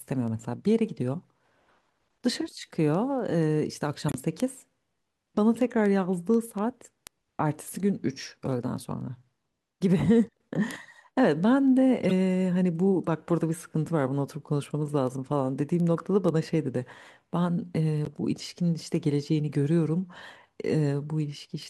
istemiyor mesela. Bir yere gidiyor. Dışarı çıkıyor eee, işte akşam 8. Bana tekrar yazdığı saat ertesi gün 3 öğleden sonra gibi. Evet ben de eee, hani bu bak burada bir sıkıntı var bunu oturup konuşmamız lazım falan dediğim noktada bana şey dedi. Ben eee, bu ilişkinin işte geleceğini görüyorum. Eee, bu ilişki işte